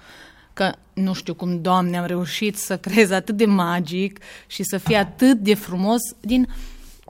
Că nu știu cum, Doamne, am reușit să creez atât de magic și să fie atât de frumos din...